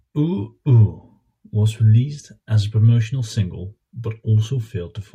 "Ooh Ooh" was released as a promotional single, but also failed to